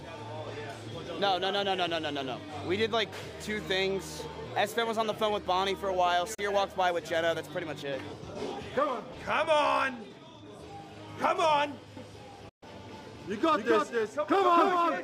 No, no, no, no, no, no, no, no. We did like two things. Espen was on the phone with Bonnie for a while. Cyr walked by with Jenna. That's pretty much it. Come on. Come on. Come on. You got this. Come, Come on. on. Push it.